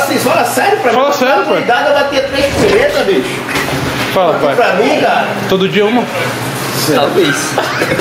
assim, fala sério pra fala mim. Fala sério, pai. Cuidado, eu bati três pimentas, bicho. Fala, Aqui pai. Pra mim, cara. Todo dia uma? Talvez.